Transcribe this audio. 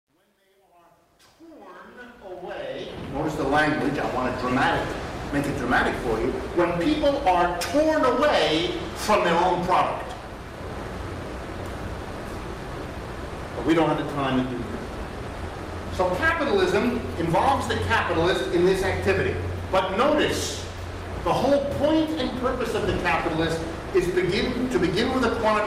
when they are torn away. Notice the language, I want to dramatic, make it dramatic for you. When people are torn away from their own product. But we don't have the time to do that. So capitalism involves the capitalist in this activity. But notice, the whole point and purpose of the capitalist is begin, to begin with a quantity